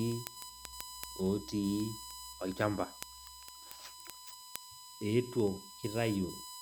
otii olchamba. Eetuo, kitayu